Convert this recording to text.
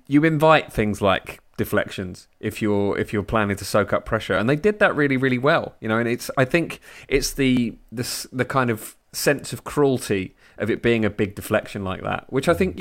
you invite things like deflections if you're if you're planning to soak up pressure, and they did that really really well. You know, and it's I think it's the this the kind of sense of cruelty of it being a big deflection like that, which I mm. think,